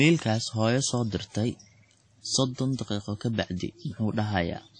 iimaylkaas hoyo soo dirtay sodon daqiiqo kabacdi muxuu dahaaya